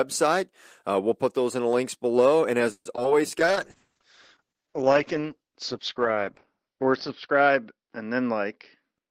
website. Uh, we'll put those in the links below. And as always, Scott, like and subscribe, or subscribe and then like,